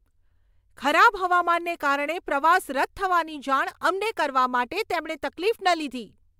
ખરાબ હવામાનને કારણે પ્રવાસ રદ થવાની જાણ અમને કરવા માટે તેમણે તકલીફ ન લીધી.